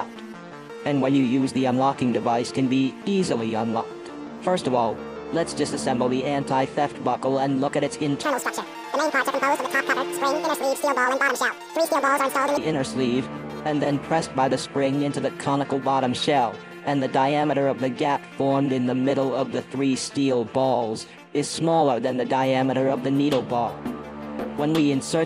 And when you use the unlocking device can be easily unlocked. First of all, let's disassemble the anti-theft buckle and look at its internal structure. The main parts are composed of the top cover, spring, inner sleeve steel ball and bottom shell. Three steel balls are installed in the inner sleeve, and then pressed by the spring into the conical bottom shell, and the diameter of the gap formed in the middle of the three steel balls is smaller than the diameter of the needle ball. When we insert